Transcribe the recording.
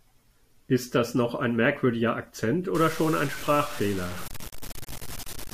Ist das noch ein merkwürdiger Akzent oder schon ein Sprachfehler?